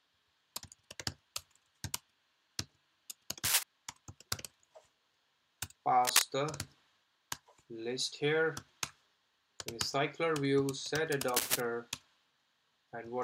pass the list here in cycler view set adapter and what